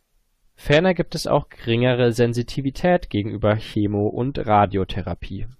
Ferner gibt es auch geringere Sensitivität gegenüber Chemo- und Radiotherapie.